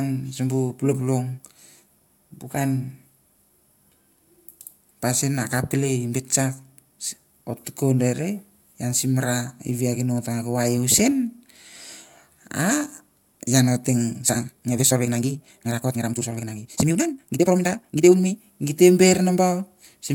upopulong ken pasin akap kalai bir chack ok to koberi simira eve ge tokivid navis na sorve kinanir semi unan tete poromi ba gite be nabaun sim